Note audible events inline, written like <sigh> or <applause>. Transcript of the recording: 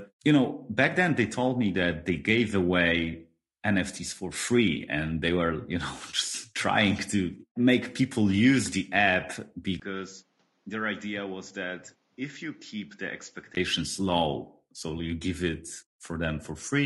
you know back then they told me that they gave away NFTs for free, and they were, you know, <laughs> just trying to make people use the app because their idea was that if you keep the expectations low, so you give it for them for free